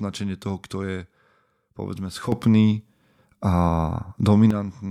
označenie toho, kto je povedzme schopný, a dominantný